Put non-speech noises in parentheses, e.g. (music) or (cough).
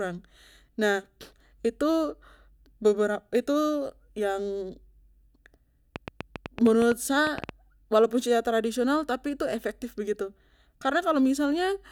nah itu beberapa itu yang menurut sa walapun (unintelligible) tradisional tapi itu efektif begitu karna kalo misalnya